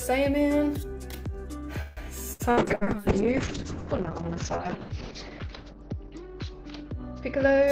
Saiyaman, Son Gohan Youth, put another one aside, Piccolo,